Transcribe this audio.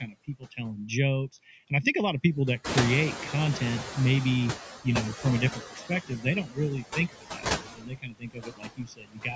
kind of people telling jokes. And I think a lot of people that create content, maybe, you know, from a different perspective, they don't really think of it that way. You know, they kind of think of it like you said, you got